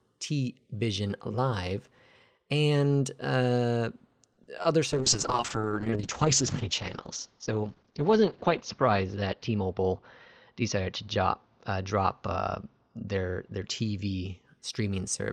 T-Vision Live, and uh, other services offer nearly twice as many channels. So it wasn't quite surprised that T-Mobile decided to drop, uh, drop uh, their their TV streaming